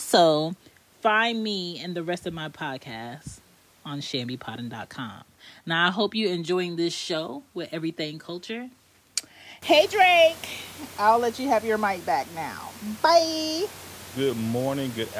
also find me and the rest of my podcasts on shambipodden.com. Now, I hope you're enjoying this show with everything culture. Hey, Drake. I'll let you have your mic back now. Bye. Good morning, good